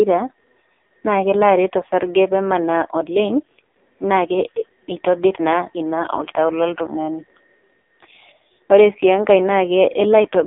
pira naa kelo aret osarge pee emanaa oleng neitobir naa ina oltau loltungani. Ore sii engae elo aitobir